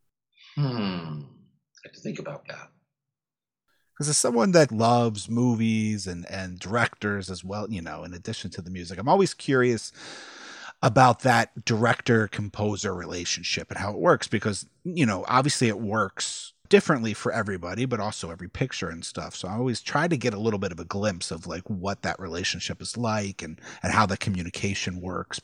Hmm. I have to think about that because as someone that loves movies and and directors as well, you know, in addition to the music, I'm always curious about that director composer relationship and how it works because you know obviously it works differently for everybody but also every picture and stuff so i always try to get a little bit of a glimpse of like what that relationship is like and and how the communication works